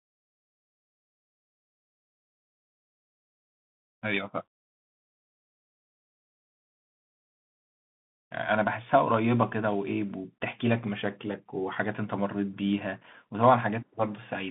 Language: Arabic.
ايوه انا بحسها قريبه كده وايه وبتحكي لك مشاكلك وحاجات انت مريت بيها وطبعا حاجات برضه سعيده